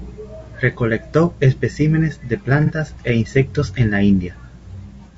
Recolectó especímenes de plantas e insectos en la India.